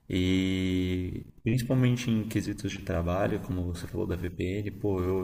E principalmente em quesitos de trabalho, como você falou da VPN, pô, eu,